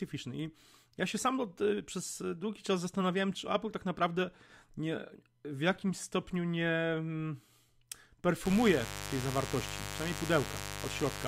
specyficzny i ja się sam od, e, przez długi czas zastanawiałem, czy Apple tak naprawdę nie, w jakimś stopniu nie mm, perfumuje tej zawartości, przynajmniej pudełka od środka,